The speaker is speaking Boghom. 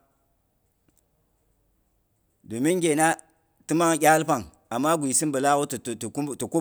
Domin ghe na timang iyal pang ama gwisi bi laagwu ti- ti-kubemi